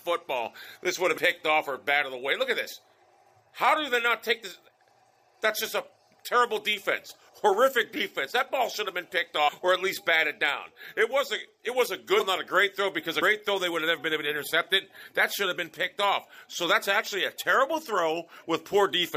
football, this would have picked off or the away. Look at this. How do they not take this? That's just a terrible defense horrific defense. That ball should have been picked off or at least batted down. It was a it was a good not a great throw, because a great throw they would have never been able to intercept it. That should have been picked off. So that's actually a terrible throw with poor defense.